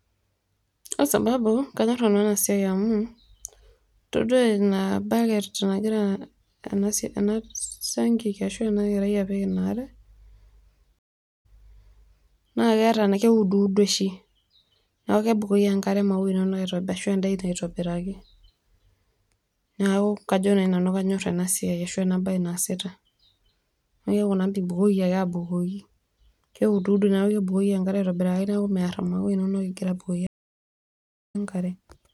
Kwasabau kanyor nanu enasiai amu toduo ilo baket nagira enasiankiki ashu enakerai apik inaare, naa keuduudo oshi neaku kegira aibukoi enkare neaku peitobiraki, neaku kajo nai kanyor enabae ashu enasiai naasitae, abukoki naa abukoki neuduu na neakuvkebukoki enkare naa aitobiraki metaa mear maua inonok ingira abukoki enkare.